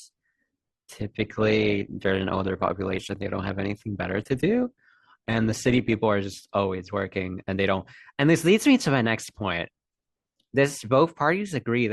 typically they're an older population. They don't have anything better to do. And the city people are just always working and they don't. And this leads me to my next point. This both parties agree